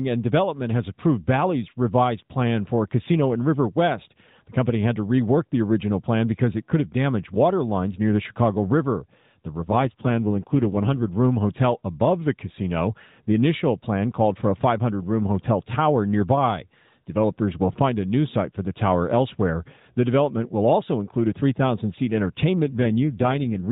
and Development has approved Bally's revised plan for a Casino in River West. The company had to rework the original plan because it could have damaged water lines near the Chicago River. The revised plan will include a 100 room hotel above the casino. The initial plan called for a 500 room hotel tower nearby. Developers will find a new site for the tower elsewhere. The development will also include a 3,000 seat entertainment venue, dining and